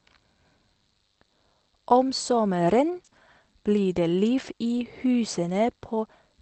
Om sommeren blir det liv i husene på